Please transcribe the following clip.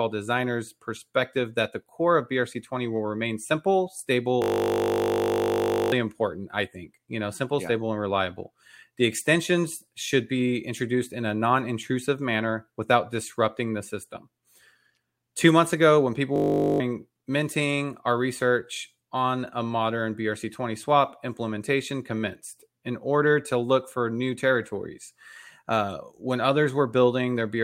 designer's perspective that the core of BRC20 will remain simple, stable, important, I think. You know, simple, yeah. stable, and reliable. The extensions should be introduced in a non intrusive manner without disrupting the system. Two months ago, when people enjoying minting, our research on a modern BRC20 swap implementation commenced in order to look for new territories. Uh, when others were building their